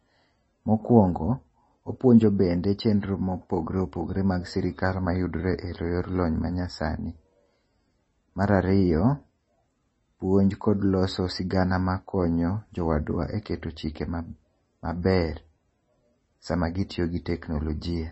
Mokuongo opuonio bende chenro mopogore opogore mag sirkal mayudre e yor lony manyasani Mar ariyo puonj kod loso sigana makonyo jowada e keto chike maber sama gitiyo gi teknolojia